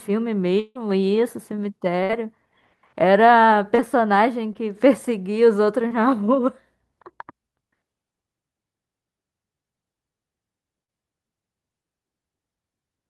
filme mesmo, isso, cemitério. Era a personagem que perseguia os outros na rua.